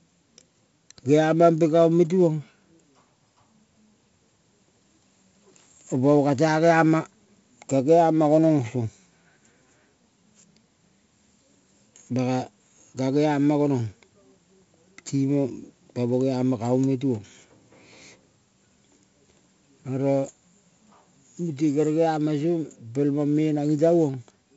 Gea mampe kaong metuong, pamo kata geama ka geama gonong song. ka geama gonong timong tamo geama kaong metuong oro mute kere geama song pel mang menang ngitavong.